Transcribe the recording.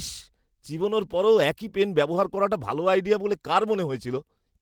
ইশ্! চিবানোর পরেও একই পেন ব্যবহার করাটা ভালো আইডিয়া বলে কার মনে হয়েছিল?